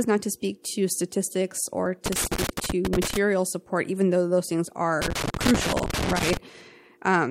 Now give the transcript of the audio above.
not to speak to statistics or to speak to material support, even though those things are crucial, right? Um,